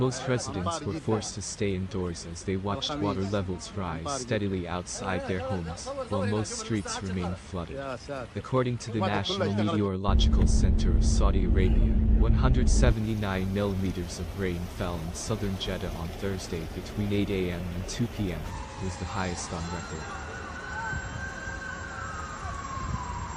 Most residents were forced to stay indoors as they watched water levels rise steadily outside their homes, while most streets remained flooded. According to the National Meteorological Center of Saudi Arabia, 179 millimeters of rain fell in southern Jeddah on Thursday between 8 a.m. and 2 p.m., was the highest on record.